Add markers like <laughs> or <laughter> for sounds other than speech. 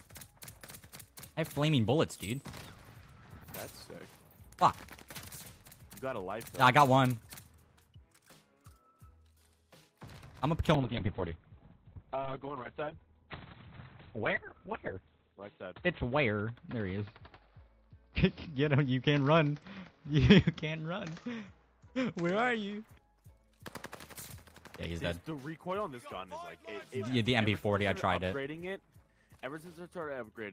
I have flaming bullets, dude. That's sick. Fuck. You got a life. Though. I got one. I'm gonna kill him with the MP40. Uh, go on right side. Where? Where? Right side. Bitch, where? There he is. <laughs> Get him. You can run. <laughs> You can run. <laughs> Where are you? Yeah, he's dead. The recoil on this gun is like... It, it, yeah, the MP40, I tried it. Upgrading it. Ever since I started upgrading